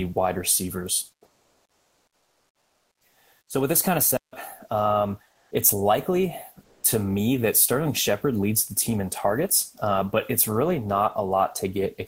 wide receivers. So with this kind of setup, um, it's likely to me that Sterling Shepard leads the team in targets, uh, but it's really not a lot to get